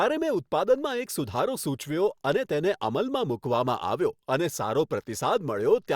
જ્યારે મેં ઉત્પાદનમાં એક સુધારો સૂચવ્યો, અને તેને અમલમાં મૂકવામાં આવ્યો અને સારો પ્રતિસાદ મળ્યો,